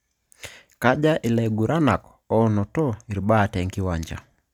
Kaja ilaiguranak oonoto irbaa tenkiwanja?